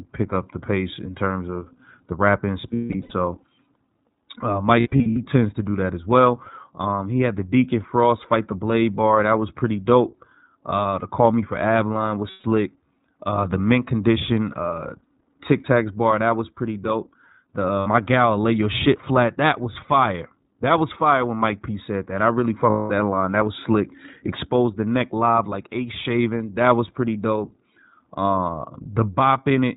pick up the pace in terms of the rapping speed. So uh, Mike P, he tends to do that as well. Um, he had the Deacon Frost fight the Blade Bar. That was pretty dope. Uh, the Call Me for Avalon was slick. Uh, the Mint Condition, uh, Tic Tacs Bar, that was pretty dope. The uh, My Gal Lay Your Shit Flat, that was fire. That was fire when Mike P said that. I really fuck that line. That was slick. Exposed the neck live like ace shaving. That was pretty dope. Uh, the bop in it